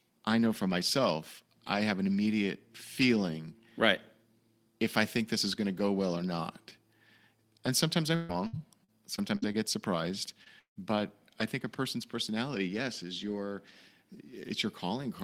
I know for myself, I have an immediate feeling. Right. If I think this is going to go well or not. And sometimes I'm wrong. Sometimes I get surprised. But I think a person's personality, yes, is your it's your calling